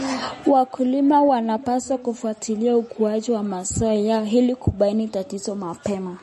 Wakulima wanapaswa kufuatilia ukuaji wa mazao yao ili kubaini tatizo mapema.